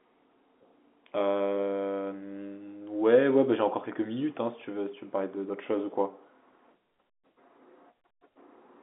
Euh, Ouais, ouais, bah, j'ai encore quelques minutes, hein, si tu veux, si tu veux me parler de- d'autres choses ou quoi.